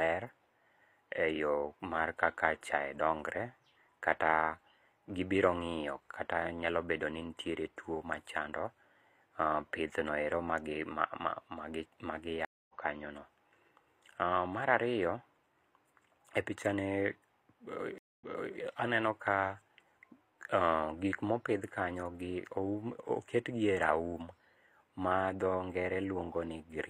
ler e yo mar kaka chae dongre, kata gibiro ngíyo, kata nyalo bedo ni nitiere two machando pith no ero magi ma ma ma magi kanyo no. um ,Mar ariyo, e pichani aneno ka um gik ma opidh kanyo gi oum, oketgi e raum, ma dho ngere luongo ni